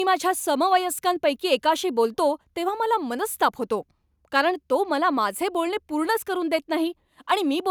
माझ्या समवयस्कांपैकी एकाशी बोलतो तेव्हा मला मनस्ताप होतो, कारण तो मला माझे बोलणे पूर्णच करून देत नाही आणि मी